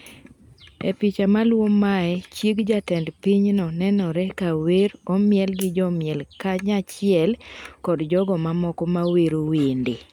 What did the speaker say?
E picha maluwo mae, chieg jatend pinyno, nenore ka wer, omiel gi jomiel kanyachiel kod jogo mamoko ma wero wende.